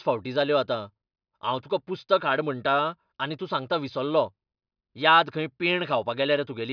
फावटी जाल्यो आतां. हांव तुका पुस्तक हाड म्हणटां, आनी तूं सांगता विसल्लों. याद खंय पेंड खावपा गेल्या रे तुगेली?